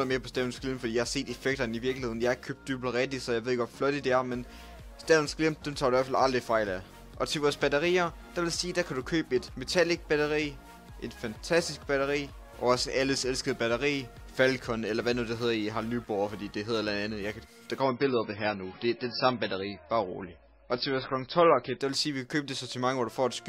mere på statisk glimt, fordi jeg har set effekterne i virkeligheden. Jeg har ikke købt dybbel rigtigt, så jeg ved ikke, hvor flot det er, men statisk glimt, den tager du i hvert fald aldrig fejl af. Og til vores batterier, der vil sige, der kan du købe et metallic batteri, et fantastisk batteri, og også alles elskede batteri, Falcon, eller hvad nu det hedder i Harald Nyborg, fordi det hedder eller andet. Jeg kan, der kommer et billede op her nu. Det, det er det samme batteri, bare roligt. Og til vores kl. 12 raket, det vil sige, at vi kan købe det mange, hvor du får et